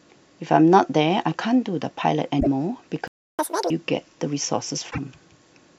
if I'm not there I can't do the pilot anymore because where do you get the resources from